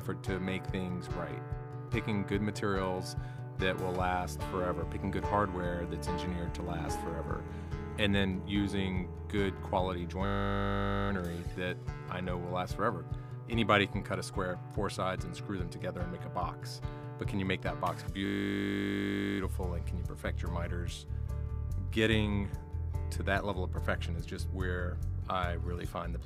effort to make things right, picking good materials that will last forever, picking good hardware that's engineered to last forever, and then using good quality joinery that I know will last forever. Anybody can cut a square, four sides, and screw them together and make a box. But can you make that box beautiful and can you perfect your miters? Getting to that level of perfection is just where I really find the